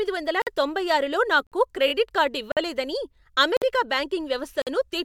వందల తొంభై ఆరులో నాకు క్రెడిట్ కార్డు ఇవ్వలేదని, అమెరికా బ్యాంకింగ్ వ్యవస్థను